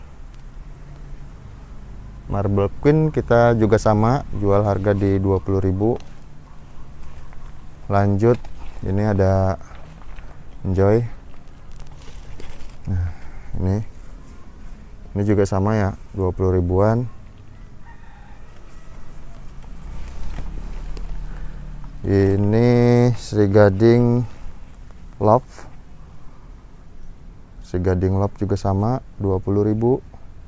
Marble Queen kita juga sama jual harga di 20.000 lanjut ini ada enjoy nah ini ini juga sama ya 20 ribuan ini Sri Gading Love si gading lop juga sama 20.000